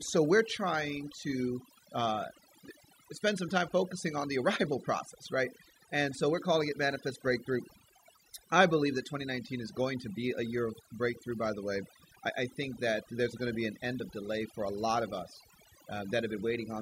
so we're trying to uh, spend some time focusing on the arrival process right and so we're calling it manifest breakthrough I believe that 2019 is going to be a year of breakthrough, by the way. I, I think that there's going to be an end of delay for a lot of us uh, that have been waiting on